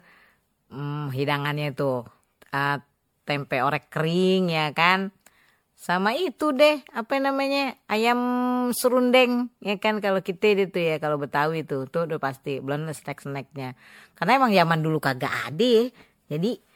hidangannya itu tempe orek kering ya kan sama itu deh apa namanya ayam serundeng ya kan, kalau kita gitu ya kalau betawi itu tuh udah pasti snacknya karena emang zaman dulu kagak ade, jadi